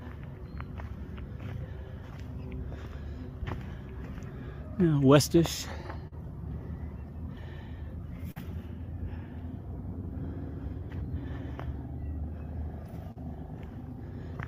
Now westish.